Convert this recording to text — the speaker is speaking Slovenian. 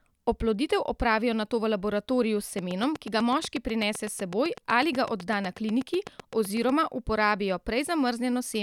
Oploditev opravijo nato v laboratoriju s semenom, ki ga moški prinese s seboj ali ga odda na kliniki, oziroma uporabijo prej zamrznjeno